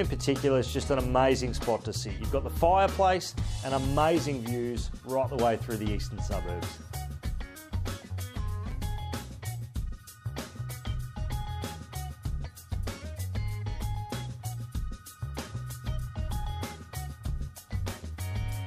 in particular is just an amazing spot to sit. You've got the fireplace and amazing views right the way through the eastern suburbs.